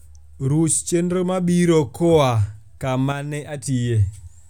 ruch chenro mabiro koa e kama ne atiye